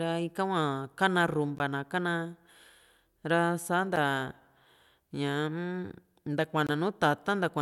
ra hua kana rumba na kana ra san´ta ñaa-m ntakuana nu tata´n ntakuana